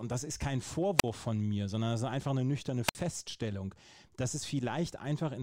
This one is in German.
Und das ist kein Vorwurf von mir, sondern das ist einfach eine nüchterne Feststellung, dass es vielleicht einfach